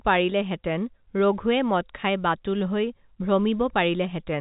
পাৰিলেহেঁতেনে ৰঘুৱে মদ খাই বাতুল হৈ ভ্ৰমিব পাৰিলেহেঁতেনে